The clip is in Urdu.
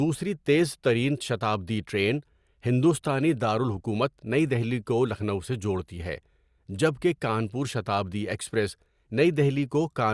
دوسری تیز ترین شتابدی ٹرین، ہندوستانی دارالحکومت نئی دہلی کو لکھنؤ سے جوڑتی ہے جبکہ کانپور شتابدی ایکسپریس نئی دہلی کو کانپور